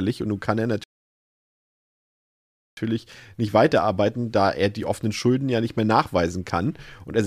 und nun kann er natürlich nicht weiterarbeiten, da er die offenen Schulden ja nicht mehr nachweisen kann. Und er